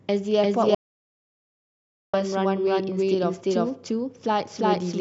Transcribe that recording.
as the airport one runway instead of two flights were delayed